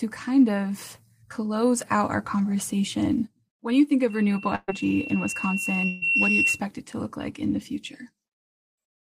to kind of close out our conversation, when you think of renewable energy in Wisconsin, what do you expect it to look like in the future?